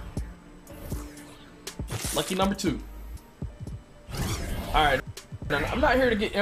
one. Lucky number two. Alright, I'm not here to get